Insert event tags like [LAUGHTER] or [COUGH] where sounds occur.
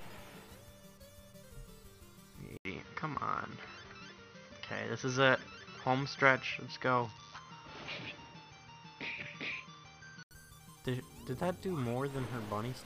[LAUGHS] come on. Okay, this is it. Home stretch, let's go. Did, did that do more than her bunny